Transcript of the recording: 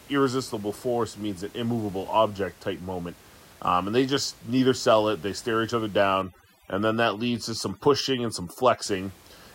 irresistible force means an immovable object type moment. Um, and they just neither sell it. They stare each other down, and then that leads to some pushing and some flexing.